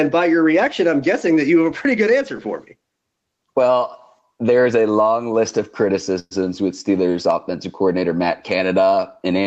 and by your reaction i'm guessing that you have a pretty good answer for me well there's a long list of criticisms with Steelers offensive coordinator Matt Canada and